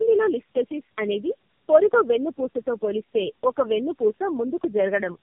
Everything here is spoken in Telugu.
స్పోండిలోలిస్థెసిస్ అనేది పొరుగు వెన్నుపూసతో పోలిస్తే ఒక వెన్నుపూస ముందుకు జరగడం.